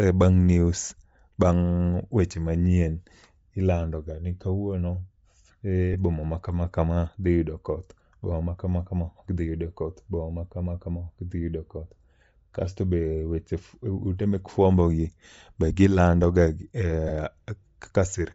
bang news bang' weche manyien ilando ga ni boma ma ka ma ka ma boma ma kam ka ma dhi yudo koth ,kasto be weche be ute mag fwambo gi be gi lando ga ni ka sirkal